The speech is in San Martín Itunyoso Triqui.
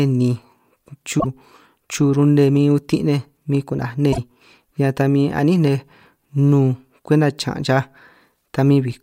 neninj chu chu runen min utin' nej, min ku'naj neninj riñan ta min a'nín nej nnun kwenta chiñan' chaj ta min bij